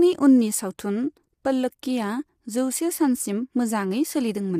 उननि सावथुन 'पल्लक्की'आ जौसे सानसिम मोजांङै सोलिदोंमोन।